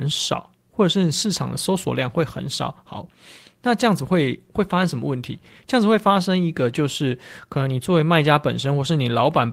少，或者是市场的搜索量会很少。好，那这样子会会发生什么问题？这样子会发生一个就是，可能你作为卖家本身，或是你老板